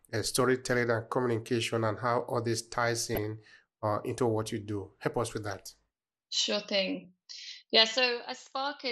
uh, storytelling and communication and how all this ties in uh, into what you do. Help us with that. Sure thing. Yeah, so uh, Spark